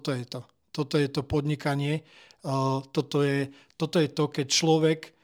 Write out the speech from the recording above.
je to. Toto je to podnikanie toto je, toto je to, keď človek